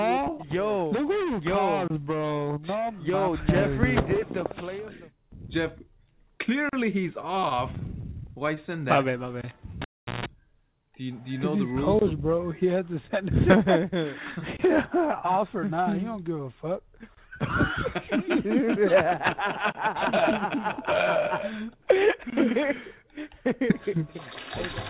No. Yo. Look what you yo. bro. No. Yo, Jeffrey did the play of the. Jeff, clearly he's off. Why send that? My bad, my bad. Do you, do you know the he's rules? Coach, bro. He had to send it to offer. Nah, he don't give a fuck.